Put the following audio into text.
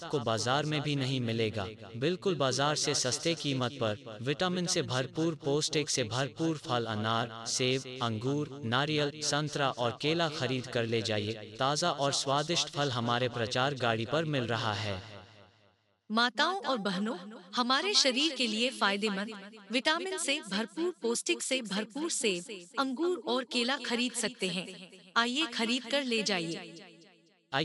आपको बाजार में भी नहीं मिलेगा बिल्कुल बाजार से सस्ते कीमत पर विटामिन से भरपूर पौष्टिक से भरपूर फल अनार सेब अंगूर नारियल संतरा और केला खरीद कर ले जाइए ताज़ा और स्वादिष्ट फल हमारे प्रचार गाड़ी पर मिल रहा है माताओं और बहनों हमारे शरीर के लिए फायदेमंद विटामिन से भरपूर पौष्टिक से भरपूर सेब अंगूर और केला खरीद सकते हैं आइए खरीद कर ले जाइए